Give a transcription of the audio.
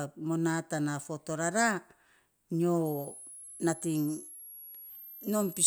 monaa tana fo toraraa nyo nating nom pis